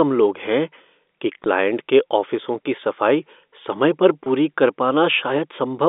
कम लोग हैं कि क्लाइंट के ऑफ़िसों की सफ़ाई समय पर पूरी कर पाना शायद संभव